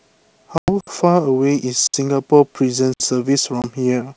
how far away is Singapore Prison Service from here